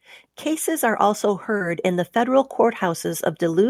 Cases are also heard in the federal courthouses of Duluth